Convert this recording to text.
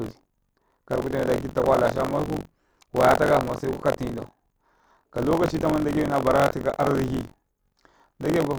karkamatmeda giɗ kwala lumfatambaku, wayataka kuma sejam kukastumidau' kalokaci marɗi ndage nala bara tika bayayi ndagai